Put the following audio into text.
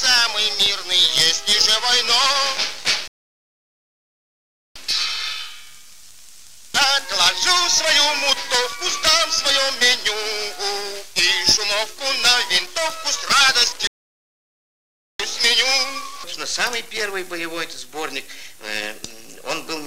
самый мирный, если же война. Отложу свою мутовку, сдам свое меню. И шумовку на винтовку с радостью сменю. Самый первый боевой сборник э, он был